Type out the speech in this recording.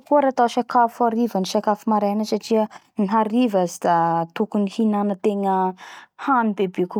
kokoa raha atao sakafo hariva ny sakafo maraina satria ny hariva tsy da tokony hinanantegna hany bebe